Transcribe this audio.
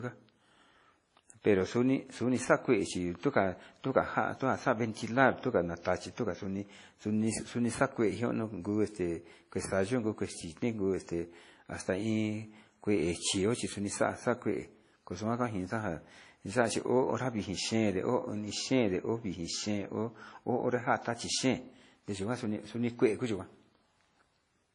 kuka pero xuni xuni xakuexhi tuka tuka xa'a ke ventilar tuka naka ti chuka nuni xuni xuni xakue yuu este kuexta yuku kii kuxu este axa'a iin kue chio chi kini xa'a axakue kuexa'a kixa'a ndexa chi hora kii xixhe nde ho ini xhen o ixhi xhen ho hora ta kiti xhen ndexuani kuni ue xuyunga.